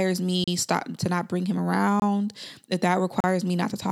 me stop to not bring him around if that requires me not to talk